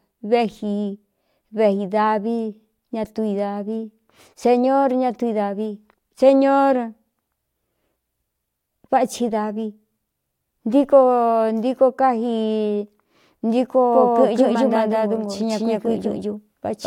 véji veī daví ñatu i dāvi señr ñatu i dāvi señor váchsi dāvi ntíko ntíko káji ntíko kɨ̄ꞌɨn cú mantadú nko thi ña kui kɨ̄ꞌɨn u váchi